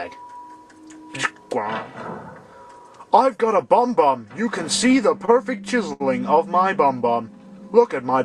I've got a bum bum. You can see the perfect chiseling of my bum bum. Look at my